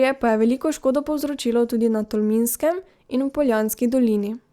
pa je veliko škodo povzročilo tudi na Tolminskem in v Poljanski dolini.